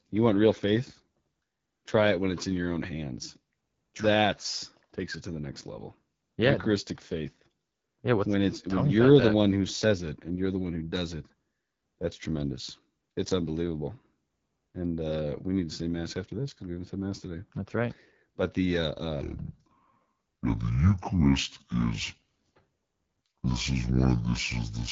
You want real faith? Try it when it's in your own hands. That's takes it to the next level. Yeah. Eucharistic faith. Yeah, when it's when you're the that. one who says it and you're the one who does it. That's tremendous. It's unbelievable. And uh, we need to say mass after this because we haven't said mass today. That's right. But the uh, um, yeah, the Eucharist is this is one of this is the